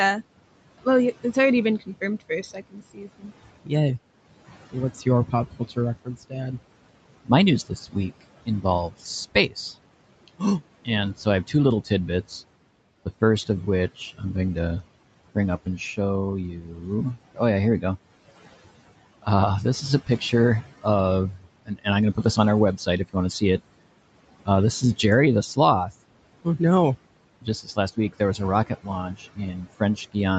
yeah. Well, it's already been confirmed for a second season. Yay. What's your pop culture reference, Dad? My news this week involves space. and so I have two little tidbits. The first of which I'm going to bring up and show you. Oh, yeah, here we go. Uh, this is a picture of, and, and I'm going to put this on our website if you want to see it. Uh, this is Jerry the Sloth. Oh, no. Just this last week, there was a rocket launch in French Guiana